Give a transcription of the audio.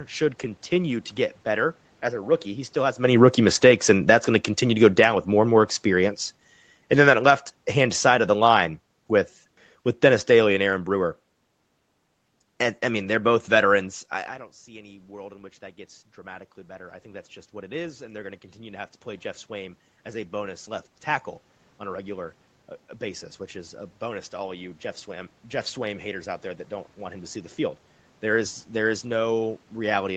should continue to get better as a rookie. He still has many rookie mistakes, and that's going to continue to go down with more and more experience. And then that left hand side of the line with with Dennis Daly and Aaron Brewer. And, I mean, they're both veterans. I, I don't see any world in which that gets dramatically better. I think that's just what it is, and they're going to continue to have to play Geoff Swaim as a bonus left tackle on a regular uh, uh, basis, which is a bonus to all you Jeff Swam Geoff Swaim haters out there that don't want him to see the field. There is there is no reality